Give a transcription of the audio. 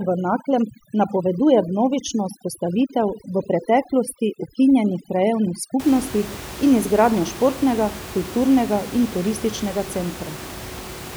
v Naklem napoveduje vnovično vzpostavitev v preteklosti ukinjenih krajevnih skupnosti in izgradnjo športnega, kulturnega in turističnega centra.